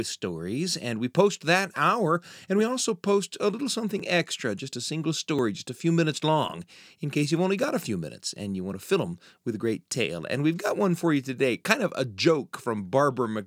with stories, and we post that hour, and we also post a little something extra, just a single story, just a few minutes long, in case you've only got a few minutes and you want to fill them with a great tale. And we've got one for you today, kind of a joke from Barbara